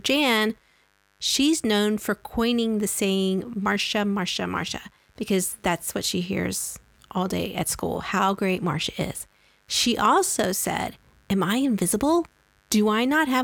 Jan. She's known for coining the saying, Marcia, Marcia, Marcia, because that's what she hears all day at school how great Marcia is. She also said, Am I invisible? Do I not have